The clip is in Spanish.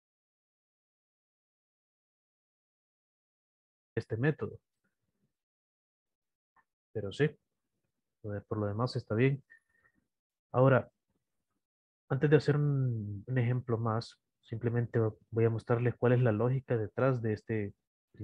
este método pero sí, por lo demás está bien. Ahora, antes de hacer un, ejemplo más, simplemente voy a mostrarles cuál es la lógica detrás de este